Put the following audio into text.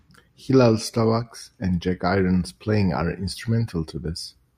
Hillel Slovak's and Jack Irons's playing are instrumental to this.